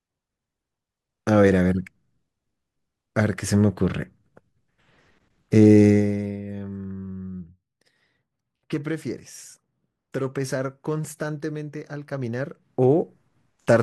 a ver, a ver, a ver qué se me ocurre. Em, ¿qué prefieres? ¿Tropezar constantemente al caminar o